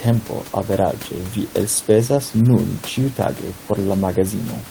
tempo averaĝe vi elspezas nun ĉiutage por la magazino?